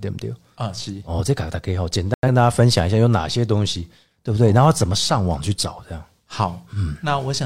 对不对？啊，是哦，这个的可以哈，简单跟大家分享一下有哪些东西，对不对？然后怎么上网去找这样？好，嗯，那我想